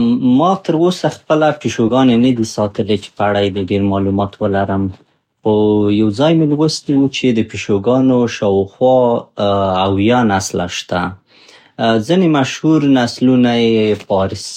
ما تر اوسه خپله پيشوګانې نه دي ساتلې چې په اړه يې دې ډېر مالومات ولرم. خو يو ځای مې لوستي وو چې د پيشوګانو شاوخوا اويا نسله شته. ځينې مشهور يې فارسي,